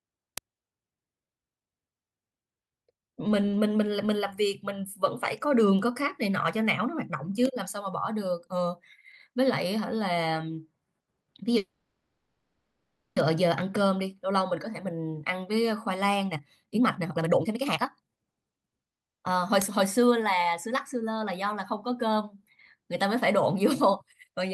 mình mình mình mình làm việc mình vẫn phải có đường có carb này nọ cho não nó hoạt động chứ làm sao mà bỏ được ờ, với lại hả là ví dụ giờ ăn cơm đi lâu lâu mình có thể mình ăn với khoai lang nè yến mạch nè hoặc là mình độn thêm mấy cái hạt á Ờ, hồi hồi xưa là xưa lắc xưa lơ là do là không có cơm người ta mới phải độn vô còn